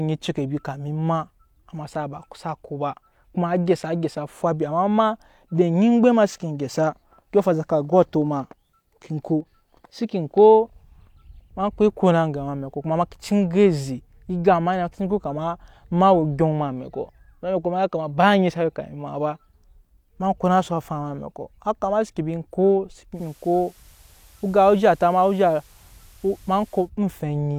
ecokɔbi kame ema amma xsa ko ba kuma á gyɛsa gyɛsafwabi amma ema edɛ enyi eŋmgbem ma seken gyɛsa odyɔŋ afaŋ saka go ato ma ke ko seke ko ma kpa eŋge ma em'amɛkɔ kuma ma ke cii ge eze egap ne ma ke cii go kama ma we odyɔŋ emꞌamɛkɔ, emꞌamɛkɔ ma cii ya kama ba anyi sa we kama ema ba, ma konase afaŋ emꞌamɛkɔ, haka ema seke ba ko ogaa zhata ma o zhat a ko em'ofɛ enyi